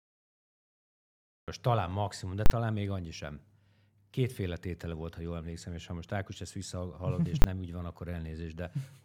hektáros, talán maximum, de talán még annyi sem. Kétféle tétele volt, ha jól emlékszem, és ha most Ákos ezt visszahallod, és nem úgy van, akkor elnézést, de